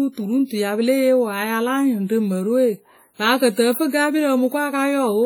tu ri ŋ tu pǝ ya pǝ lée yee wǝǝ a ya láa nyɩŋ rwǝ rǝ mǝrǝawe paa cǝ kǝ tɨ ǝ fǝ gaapirǝ ǝ mɨ ko a ka yɔ o,